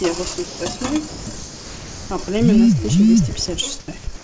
я 88-й, а племя у нас 1256